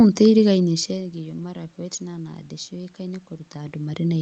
Kauntĩ irigainiĩ cia Elgeyo Marakwet na Nandi cioekaine kũruta andũ marĩ na